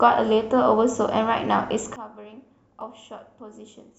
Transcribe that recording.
got a little oversold and right now it's covering of short positions